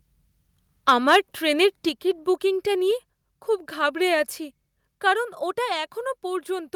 আমার ট্রেনের টিকিট বুকিংটা নিয়ে খুব ঘাবড়ে আছি, কারণ ওটা এখনও পর্যন্ত